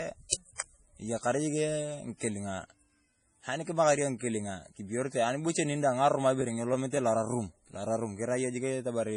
jikii ng’ikiling’a. Ani kimakar yong ng’ikiling’a, kipiyorete, ani bocha ng’arumaa ibere ng’ini elomete lo rarum. Kiraa yong jik atamar